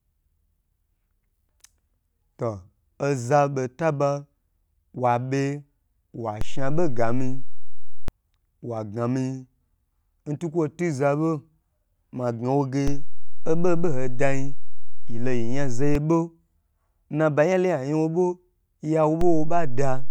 loozabota ba wabe washa bo gama n tukwo tu abo magnwo ge obobo ho dayi alo yan zaye bo nabayi nyalo ya yan wobo yawo bowobada